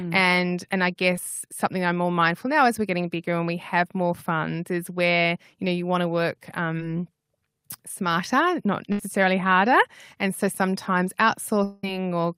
Mm. And and I guess something I'm more mindful now as we're getting bigger and we have more funds is where you know you want to work. Um, smarter, not necessarily harder. And so sometimes outsourcing or